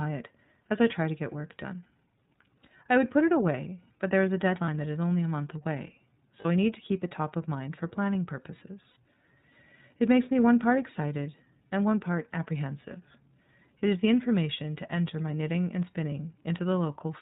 by it as I try to get work done. I would put it away, but there is a deadline that is only a month away, so I need to keep it top of mind for planning purposes. It makes me one part excited and one part apprehensive. It is the information to enter my knitting and spinning into the local